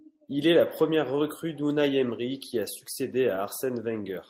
Il est la première recrue d'Unai Emery qui a succédé à Arsène Wenger.